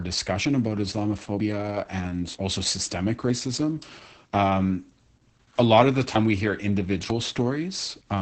discussion about Islamophobia and also systemic racism. Um, a lot of the time, we hear individual stories,